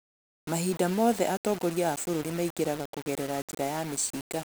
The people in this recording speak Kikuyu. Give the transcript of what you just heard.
Mahinda mothe atogoria a bũrũri maingĩraga kũgerera njĩra ya mĩcinga.